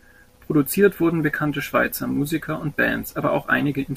Produziert wurden bekannte Schweizer Musiker und Bands, aber auch einige